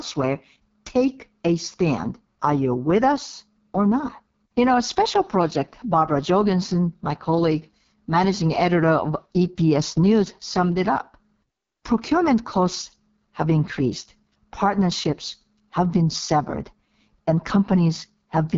elsewhere take a stand. Are you with us or not? In our special project, Barbara Jorgensen, my colleague, managing editor of EPS News, summed it up. Procurement costs have increased, partnerships have been severed, and companies have been